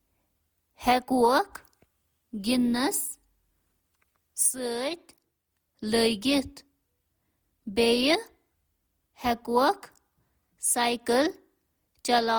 اکھ role model بَنِو: اکھ شیڈول کٔرِو مُقرر: جسمٲنی سرگرمی بنٲوِو پنٛنِس شُرۍ سٕنٛزِ دۄہ دِشِچہِ زِنٛدگی ہُنٛد باقٲعدٕ حِصہٕ۔ لۄکُٹ کٔرِو شروع: پریتھ دوہ کٔرِو 10 منٹن